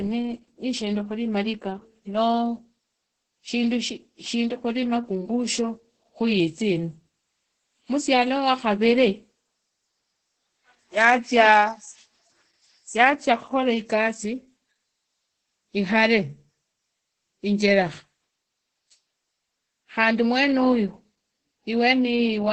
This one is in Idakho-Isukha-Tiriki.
nishindu khuri mariga. shindu khuri makumbusho. khuizi yinu. musiala wakhariri. yazia. yazia khukhola igasi iharee injerekhaa. khandi mwenayu iwenoyo